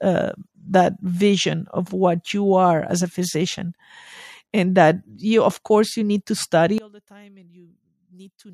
uh, that vision of what you are as a physician and that you of course you need to study all the time and you need to